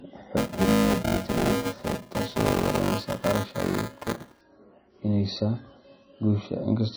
xog cilmiyeed iyo talooyin xirfadeed, taasoo yaraynaysa khasaaraha iyo kordhinaysa guusha. Inkastoo